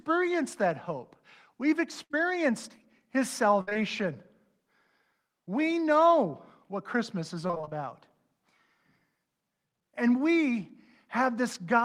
experienced that hope. We've experienced his salvation. We know what Christmas is all about. And we have this